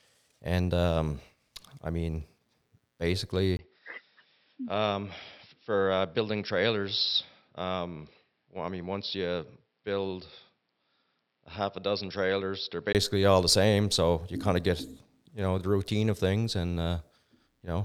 and um, I mean, basically, um, for uh, building trailers, um, well, I mean, once you build a half a dozen trailers, they're basically all the same. So you kind of get, you know, the routine of things and, uh, you know,